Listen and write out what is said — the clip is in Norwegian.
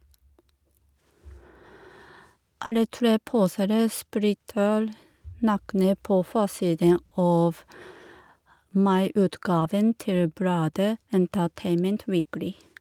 Alle tre poserer splitter nakne på forsiden av maiutgaven til bladet Entertainment Weekly.